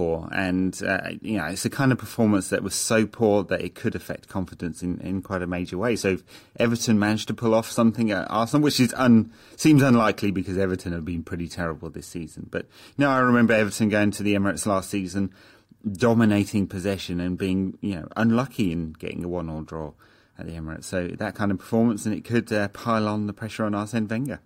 poor, and uh, you know, it's a kind of performance that was so poor that it could affect confidence in, in quite a major way. So Everton managed to pull off something at Arsenal, which is un, seems unlikely because Everton have been pretty terrible this season. But you know, I remember Everton going to the Emirates last season dominating possession and being you know unlucky in getting a one-all draw at the Emirates. So that kind of performance, and it could uh, pile on the pressure on Arsene Wenger.